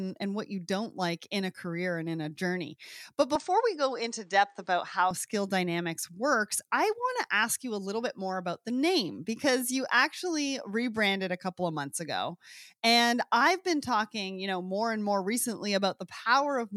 and, and what you don't like in a career and in a journey. But before we go into depth about how skill dynamics works, I want to ask you a little bit more about the name because you actually rebranded a couple of months ago. And I've been talking, you know, more and more recently about the power of